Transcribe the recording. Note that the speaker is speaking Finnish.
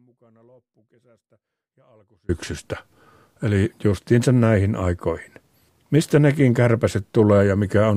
alkusyksystä eli justiinsa näihin aikoihin. Mistä nekin kärpäset tulee ja mikä on